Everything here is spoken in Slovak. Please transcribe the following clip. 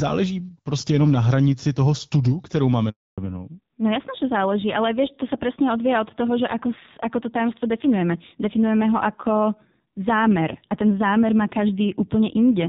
nezáleží prostě jenom na hranici toho studu, kterou máme nastavenou? No jasné, že záleží, ale vieš, to sa presne odvíja od toho, že ako, ako to tajemstvo definujeme. Definujeme ho ako zámer. A ten zámer má každý úplne inde.